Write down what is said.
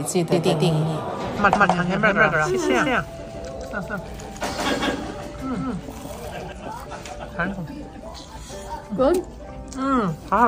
自己的定义。妈，尝尝海米干啊，谢谢啊。嗯，嗯，尝尝。滚。嗯，好好